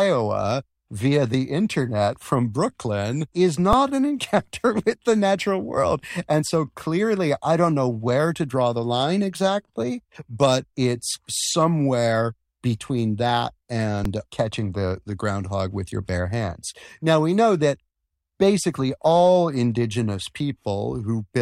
Iowa via the internet from Brooklyn is not an encounter with the natural world. And so clearly, I don't know where to draw the line exactly, but it's somewhere between that and catching the, the groundhog with your bare hands. Now we know that basically all indigenous people who